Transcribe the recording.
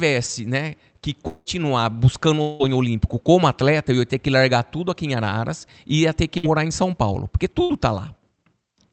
tivesse, né, que continuar buscando sonho olímpico como atleta, eu ia ter que largar tudo aqui em Araras e ia ter que morar em São Paulo, porque tudo tá lá.